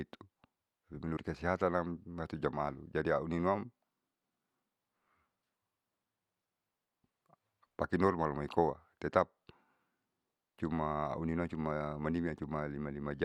itu menurut kesehatanam jam alu jadi auninuam pake normal amoikoa cuma ahunua cuma manimiam cuma lima lima